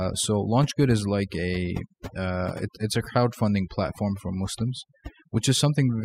so LaunchGood is like a uh, it, it's a crowdfunding platform for Muslims, which is something